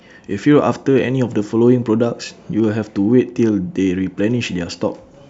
if you're after any of the following products you'll have to wait till they replenish their stock